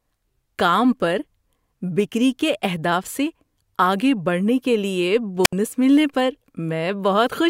کام پر بِکری کے اہداف سے آگے بڑھنے کے لیے بونس ملنے پر میں بہت خوش